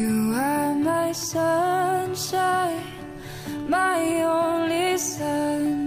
You are my sunshine, my only sunshine